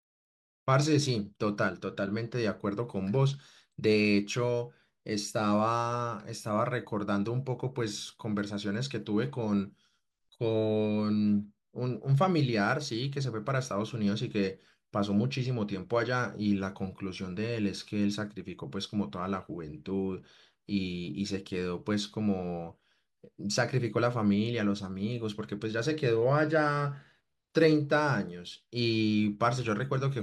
Parce, sí, total, totalmente de acuerdo con vos. De hecho, estaba, estaba recordando un poco pues conversaciones que tuve con, con un, un familiar, sí, que se fue para Estados Unidos y que pasó muchísimo tiempo allá y la conclusión de él es que él sacrificó pues como toda la juventud y, y se quedó pues como sacrificó la familia, los amigos, porque pues ya se quedó allá 30 años. Y, parce, yo recuerdo que